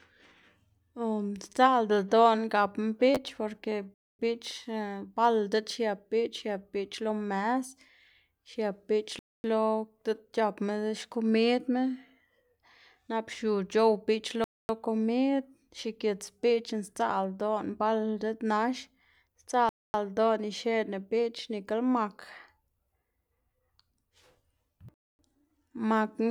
sdzaꞌlda ldoná gapná biꞌch porke biꞌch bal diꞌt xiep biꞌch xiep biꞌch lo mes, xiep biꞌch lo diꞌt c̲h̲apma xkomidma, nap xiu c̲h̲ow biꞌch lo komid xigits biꞌcha sdzaꞌlda ldoꞌná bal diꞌt nax, sdzaꞌlda ldoꞌná ixeꞌnna biꞌch nikla mak, makna